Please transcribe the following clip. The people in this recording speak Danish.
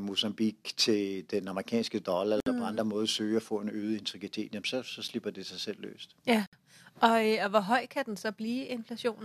Mozambique til den amerikanske dollar, eller på mm. andre måder søge at få en øget integritet, jamen så, så slipper det sig selv løst. Ja, og, øh, og hvor høj kan den så blive, inflationen?